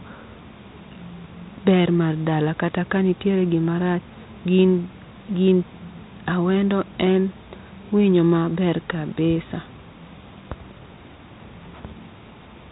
ber mar dala. Kata ka nitiere gima rach, gin gin awendo en winyo ma ber kabisa.